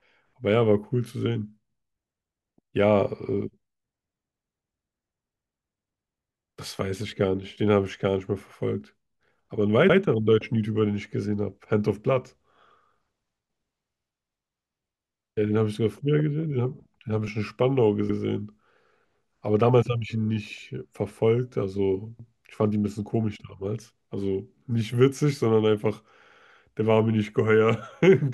aber ja, war cool zu sehen. Ja, äh, das weiß ich gar nicht. Den habe ich gar nicht mehr verfolgt. Aber einen weiteren deutschen YouTuber, den ich gesehen habe, Hand of Blood. Ja, den habe ich sogar früher gesehen, den habe den hab ich in Spandau gesehen. Aber damals habe ich ihn nicht verfolgt, also ich fand ihn ein bisschen komisch damals. Also nicht witzig, sondern einfach, der war mir nicht geheuer irgendwie.